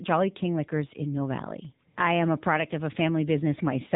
Jolly King Liquors in Mill Valley. I am a product of a family business